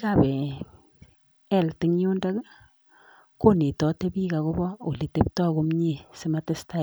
ab health eng yundok, konetatei bik akoba ole tebtai komie simatestai